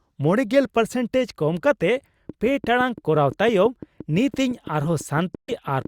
᱕᱐% ᱠᱚᱢ ᱠᱟᱛᱮᱜ ᱓ ᱴᱟᱲᱟᱝ ᱠᱚᱨᱟᱣ ᱛᱟᱭᱚᱢ ᱱᱤᱛ ᱤᱧ ᱟᱨᱦᱚᱸ ᱥᱟᱱᱛᱤ ᱟᱨ